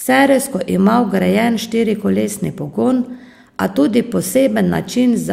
Serijsko ima vgrajen štirikolesni pogon, a tudi poseben način